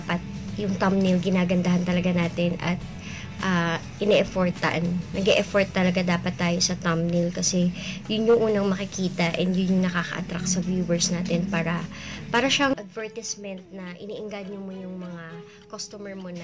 dapat yung thumbnail ginagandahan talaga natin at uh, ine-effortan. nag effort talaga dapat tayo sa thumbnail kasi yun yung unang makikita and yun yung nakaka-attract sa viewers natin para para siyang advertisement na iniinganyo mo yung mga customer mo